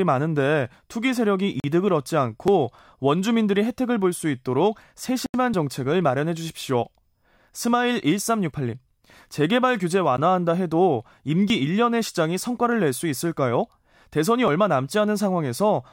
많은데 투기 세력이 이득을 얻지 않고 원주민들이 혜택을 볼 수 있도록 세심한 정책을 마련해 주십시오. 스마일 1368님. 재개발 규제 완화한다 해도 임기 1년의 시장이 성과를 낼 수 있을까요? 대선이 얼마 남지 않은 상황에서